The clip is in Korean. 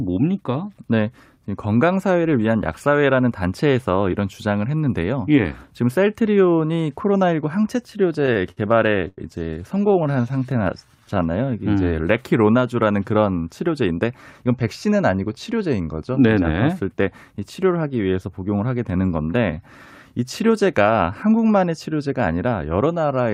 뭡니까? 네. 건강 사회를 위한 약사회라는 단체에서 이런 주장을 했는데요. 예. 지금 셀트리온이 코로나19 항체 치료제 개발에 이제 성공을 한 상태잖아요. 이게 음. 이제 레키로나주라는 그런 치료제인데 이건 백신은 아니고 치료제인 거죠. 네네. 봤을 때 이 치료를 하기 위해서 복용을 하게 되는 건데 이 치료제가 한국만의 치료제가 아니라 여러 나라에서